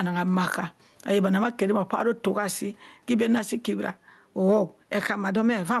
annon a ma aka, ayok banni ama kari mẹ ato ka asi, ki eba si ki wira ẹka-ma domẹ ota